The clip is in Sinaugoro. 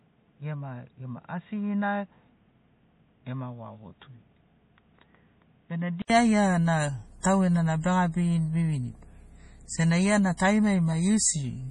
gema gema asigina gema wavotuni. Bena dia gia na taugena na begabirini bivinin sena gia na tarimarima iusirin